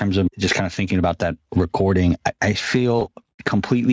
terms of just kind of thinking about that recording, I, I feel completely